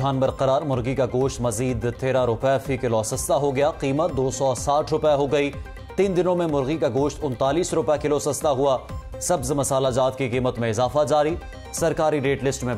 रुझान बरकरार मुर्गी का गोश्त मजीद तेरह रुपए फी किलो सस्ता हो गया कीमत दो सौ साठ रुपए हो गई तीन दिनों में मुर्गी का गोश्त उनतालीस रुपए किलो सस्ता हुआ सब्ज मसाला जात की कीमत में इजाफा जारी सरकारी रेट लिस्ट में